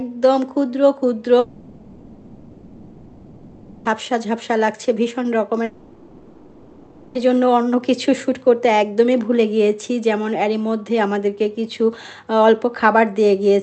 একদম ক্ষুদ্র ক্ষুদ্র ঝাপসা ঝাপসা লাগছে ভীষণ রকমের সেজন্য অন্য কিছু শ্যুট করতে একদমই ভুলে গিয়েছি যেমন এরই মধ্যে আমাদেরকে কিছু অল্প খাবার দিয়ে গিয়েছে